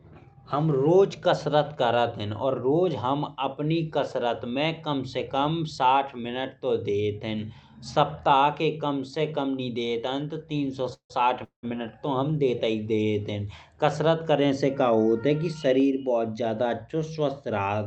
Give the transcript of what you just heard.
हम रोज कसरत करत हैं। और रोज हम अपनी कसरत में कम से कम साथ मिनट तो देत हैं। सप्ताह के कम से कम नई देत आन तो तीन सौ साठ मिनट तो हम देतै देत हैं। कसरत करन से का होत है कि शरीर बहुत ज्यादा स्वस्थ रहत